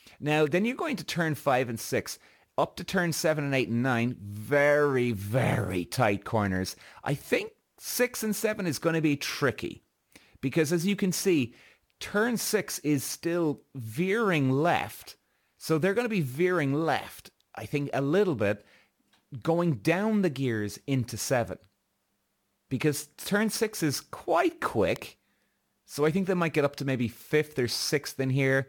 Now, then you're going to turn five and six up to turn seven and eight and nine. Very, very tight corners. I think six and seven is going to be tricky because as you can see, turn six is still veering left. So they're going to be veering left, I think a little bit, going down the gears into seven because turn six is quite quick. So I think they might get up to maybe fifth or sixth in here.